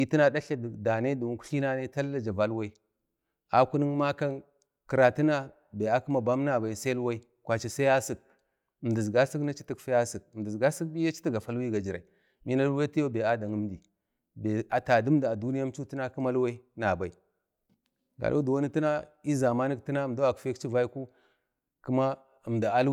tina daktla danai dik tlna ja valwa akunik makak karatina bai akima nabai sai ilwai sai asik əmdi izga asik ni titfe asik əmdi izga asik biyi tigafa ilwai ga firai bina ilwai atiyo adak əmdi bai tadi əmdi a duniyatku kuma jlwai nabai gado diwoni tina əzamani tina əmdu gakfai vaiku əmdi